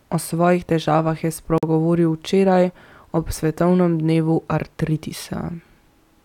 O svojih težavah je spregovoril včeraj, ob svetovnem dnevu artritisa.